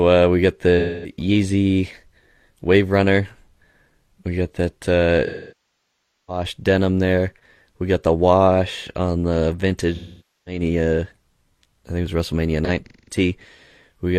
uh, we got the Yeezy Wave Runner. We got that uh, wash denim there. We got the wash on the vintage WrestleMania, I think it was WrestleMania 19 T. We